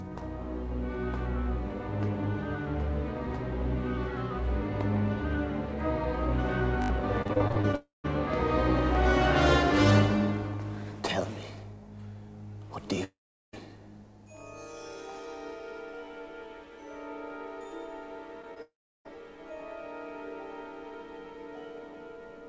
What do you